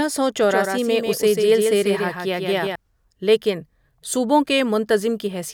سو چوراسی میں اسے جیل سے رہا کیا گیا ، لیکن صوبوں کے منتظم کی حیثیت